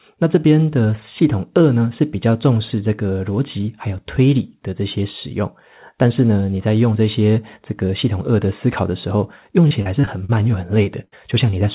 那这边的系统二呢，是比较重视这个逻辑还有推理的这些使用。但是呢，你在用这些这个系统二的思考的时候，用起来是很慢又很累的。就像你在